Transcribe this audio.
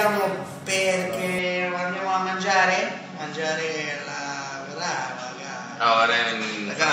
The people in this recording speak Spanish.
perché andiamo a mangiare, mangiare la grava. Ahora en